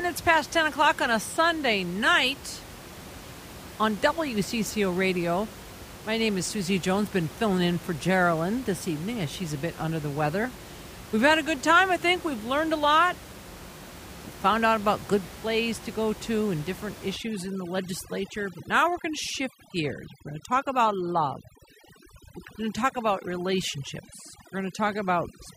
minutes past 10 o'clock on a Sunday night on WCCO Radio. My name is Susie Jones, been filling in for Geraldine this evening as she's a bit under the weather. We've had a good time, I think. We've learned a lot. We found out about good plays to go to and different issues in the legislature. But now we're going to shift gears. We're going to talk about love. We're going to talk about relationships. We're going to talk about